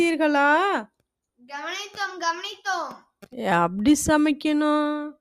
கவனித்தீர்களா கவனித்தோம் கவனித்தோம் அப்படி சமைக்கணும்